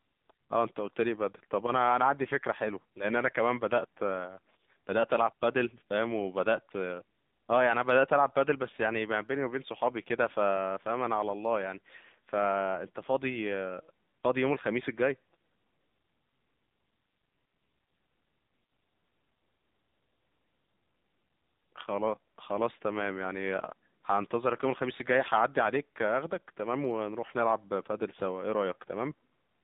اه انت قلت لي بدل طب انا انا عندي فكرة حلوة لان انا كمان بدأت آه، بدأت العب بدل فاهم وبدأت اه آه، يعني انا بدأت العب بدل بس يعني ما بيني وبين صحابي كده ف... فاهم انا على الله يعني فانت فاضي آه، فاضي يوم الخميس الجاي خلاص خلاص تمام يعني هنتظرك يوم الخميس الجاي هعدي عليك اخدك تمام ونروح نلعب بادل سوا ايه رأيك تمام